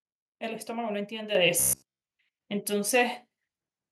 El estómago no entiende de eso. Entonces,